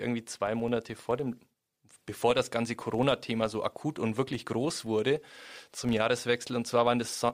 irgendwie zwei Monate vor dem bevor das ganze Corona-Thema so akut und wirklich groß wurde, zum Jahreswechsel. Und zwar waren das